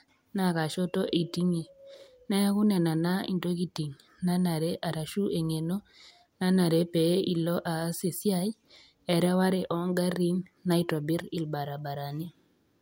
naa Kaa shoto eitingie, neaku nena naa intokitin naanare anaa eng'eno nanare pee ilo aas esiai ereware o ngarin naitobir ilbaribarani.